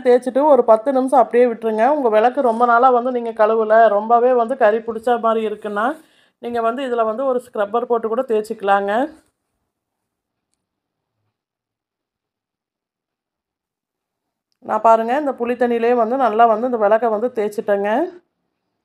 தேய்ச்சிட்டு ஒரு பத்து நிமிஷம் அப்படியே விட்டுருங்க உங்கள் விளக்கு ரொம்ப நாளாக வந்து நீங்கள் கழுவலை ரொம்பவே வந்து கறி பிடிச்ச மாதிரி இருக்குன்னா நீங்கள் வந்து இதில் வந்து ஒரு ஸ்க்ரப்பர் போட்டு கூட தேய்ச்சிக்கலாங்க நான் பாருங்கள் இந்த புளி தண்ணியிலே வந்து நல்லா வந்து இந்த விளக்கை வந்து தேய்ச்சிட்டேங்க